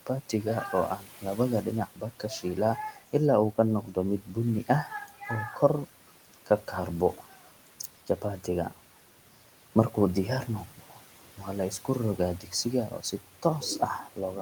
chapati-ga oo aan labada dhinacba ka shiilaa ilaa uu ka noqdo mid bunni ah oo kor ka kaarbo. Chapati-ga markuu diyaar noqdo, waa la iska rogaa digsiga oo si toos ah loogaga